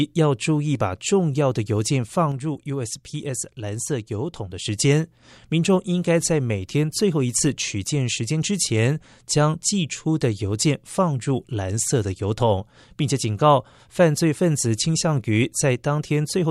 要注意把重要的邮件放入 USPS 蓝色邮筒的时间。民众应该在每天最后一次取件时间之前，将寄出的邮件放入蓝色的邮筒，并且警告犯罪分子倾向于在当天最后